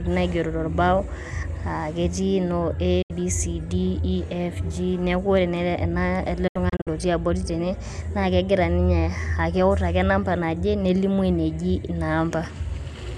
intokitin naigero torbao, aa ketii noo A,B,C,D E,F,G. Neeku ore ena, ele tung'ani lotii abori tene naa kegira niny'e aa keut ake namba nelimu eneji ina amba.